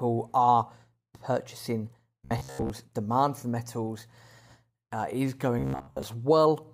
people are purchasing metals. Demand for metals uh, is going up as well,